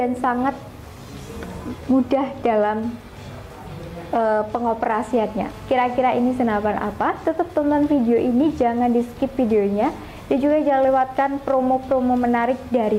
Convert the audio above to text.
dan sangat mudah dalam e, pengoperasiannya. Kira-kira ini senapan apa? Tetap tonton video ini, jangan di skip videonya. Dan juga jangan lewatkan promo-promo menarik dari